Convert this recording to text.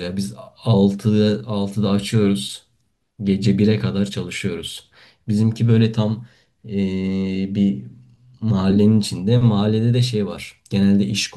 ya. Biz altıda altıda açıyoruz. Gece bir'e kadar çalışıyoruz. Bizimki böyle tam eee, bir mahallenin içinde. Mahallede de şey var. Genelde iş